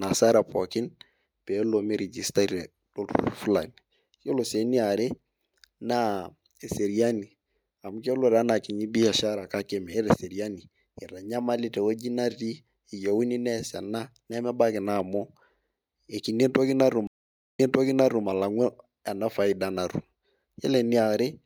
pee ele mirigistai to ilturur lang' , ore enkae eseriaini amu ebaki naaji nitanyamali ajoki taasa ena naa ebaki naa kiti entoki natum , ore eniare